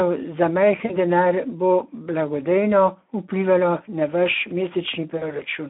za majhen denar bo blagodejno vplivalo na vaš mesečni proračun!